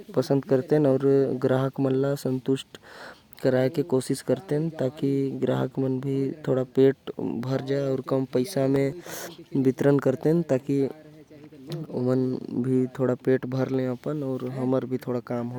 फिर सबला ख़िलातेन। आये वाला मन ल ख़िलातें अउ पैसा भी कम लेतेन।